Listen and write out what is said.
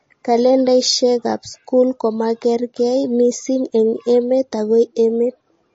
Kalendaishekab skul komakerke mising eng emet akoi emet